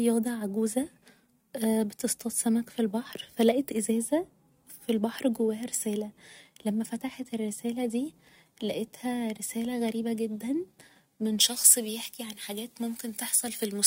صيادة عجوزة بتصطاد سمك في البحر فلقت ازازة في البحر جواها رسالة لما فتحت الرسالة دي لقيتها رسالة غريبة جدا من شخص بيحكي عن حاجات ممكن تحصل في